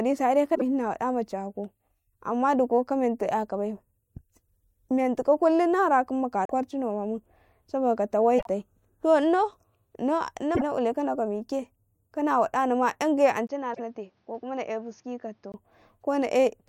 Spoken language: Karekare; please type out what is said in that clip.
majalisa ka thuna wada ma caku amma dugo kamenta yaku bai mentuk kullum na rakunma kata kwarcina ma mun saboka ta wai tai toi to inau, ina ulekanaka mike kane waɗanama ɗan gayey ance nala ''yasnate kohma na e buski ka dtau ka dtauko na e